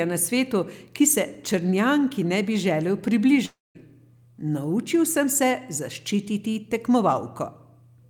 na svetu, ki se Črnjanki ne bi želel približati: 'Naučil sem se zaščititi tekmovalko.